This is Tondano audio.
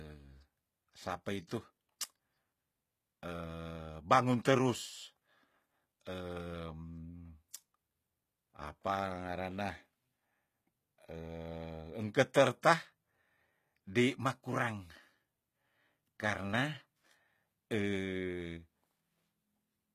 sapa itu bangun terus apa ngarana engkerta dei makurang karna